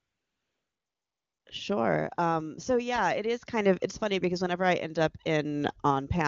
Sure. Um, so yeah, it is kind of it's funny because whenever I end up in on